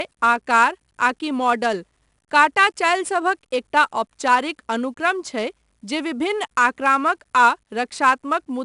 'आकार' आकि 'मॉडल'। काटा चालिसभक एकटा औपचारिक अनुक्रम छै जे विभिन्न आक्रामक आ रक्षात्मक